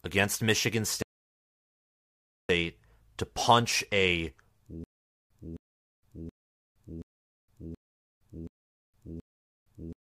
against Michigan State to punch a